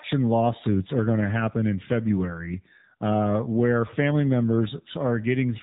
action lawsuits are going to happen in February? Uh, where family members are getting